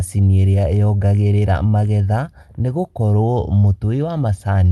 macini ĩrĩa yongagĩrĩra magetha, nĩgũkorwo mũtui wa macani